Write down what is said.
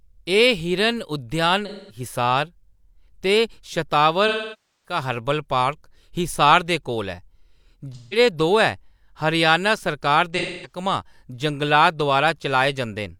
एह्‌‌ हिरन उद्यान हिसार, ते शतावर हर्बल पार्क, हिसार दे कोल ऐ, जेह्‌‌ड़े दोऐ हरियाणा सरकार मैह्‌‌‌कमा जंगलात द्वारा चलाए जंदे न।